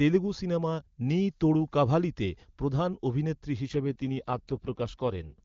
Telugu cinema ‘নি তোড়ু কাভালিতে’ প্রধান অভিনেত্রী হিসেবে তিনি আত্মপ্রকাশ করেন।